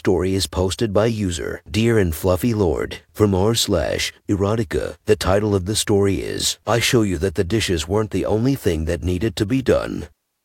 story is posted by user Dear and Fluffy Lord from r slash erotica. The title of the story is I Show You That the Dishes Weren't the Only Thing That Needed to Be Done.